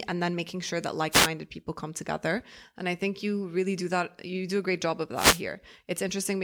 and then making sure that like-minded people come together and i think you really do that you do a great job of that here it's interesting